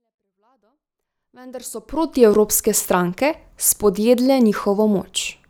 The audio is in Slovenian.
prevlado, vendar so protievropske stranke spodjedle njihovo moč.